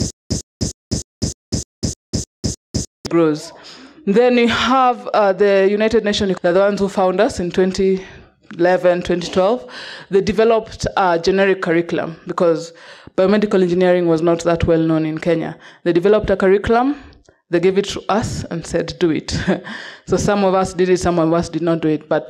grows. Then you have uh, the United Nations They're the ones who found us in 20. 2011, 2012, they developed a generic curriculum because biomedical engineering was not that well known in Kenya. They developed a curriculum, they gave it to us and said, do it. so some of us did it, some of us did not do it. But